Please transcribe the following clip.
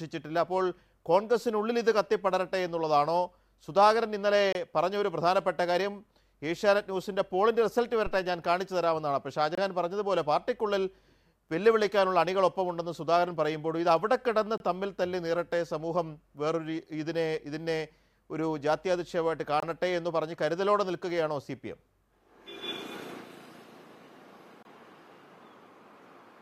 ആഘോഷിച്ചിട്ടില്ല അപ്പോൾ കോൺഗ്രസിനുള്ളിൽ ഇത് കത്തിപ്പടരട്ടെ എന്നുള്ളതാണോ സുധാകരൻ ഇന്നലെ പറഞ്ഞ ഒരു പ്രധാനപ്പെട്ട കാര്യം ഏഷ്യാനെറ്റ് ന്യൂസിൻ്റെ പോളിൻ്റെ റിസൾട്ട് വരട്ടെ ഞാൻ കാണിച്ചു തരാമെന്നാണ് അപ്പോൾ ഷാജഹാൻ പറഞ്ഞതുപോലെ പാർട്ടിക്കുള്ളിൽ വെല്ലുവിളിക്കാനുള്ള അണികളൊപ്പമുണ്ടെന്ന് സുധാകരൻ പറയുമ്പോൾ ഇത് അവിടെ കിടന്ന് തമ്മിൽ തല്ലി നീറട്ടെ സമൂഹം വേറൊരു ഇതിനെ ഇതിനെ ഒരു ജാത്യാധിക്ഷേപമായിട്ട് കാണട്ടെ എന്ന് പറഞ്ഞ് കരുതലോടെ നിൽക്കുകയാണോ സി പി എം